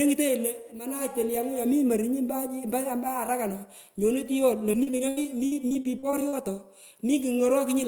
mengutonyinye lo mana tulyengu nyomi morunyi ompo ompo araka no nyono tighon lo mikugh nyomi mi pich poriot ooh mi kungororkunyi